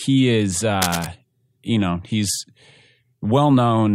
he is uh, you know he's well known